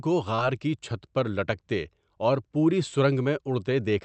کو غار کی چھت پر لٹکتے اور پوری سرنگ میں اڑتے دیکھا